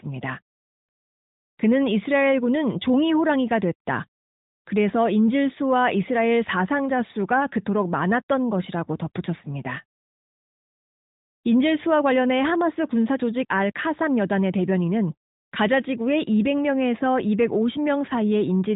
말했습니다. 그는 이스라엘 군은 종이 호랑이가 됐다. 그래서 인질 수와 이스라엘 사상자 수가 그토록 많았던 것이라고 덧붙였습니다. 인질 수와 관련해 하마스 군사조직 알 카삼 여단의 대변인은 가자 지구에 200명에서 250명 사이의 인질이